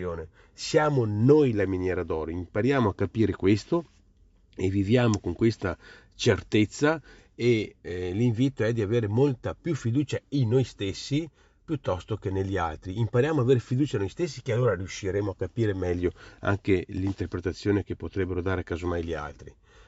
Siamo noi la miniera d'oro, impariamo a capire questo e viviamo con questa certezza e eh, l'invito è di avere molta più fiducia in noi stessi piuttosto che negli altri. Impariamo a avere fiducia in noi stessi che allora riusciremo a capire meglio anche l'interpretazione che potrebbero dare casomai gli altri.